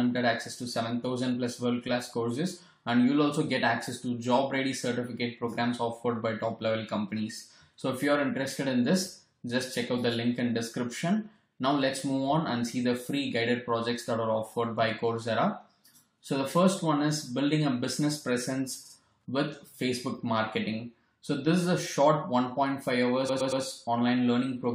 unlimited access to 7000 plus world-class courses and you'll also get access to job ready certificate programs offered by top level companies. So if you're interested in this, just check out the link in description. Now let's move on and see the free guided projects that are offered by Coursera. So the first one is building a business presence with Facebook marketing. So this is a short 1.5 hours online learning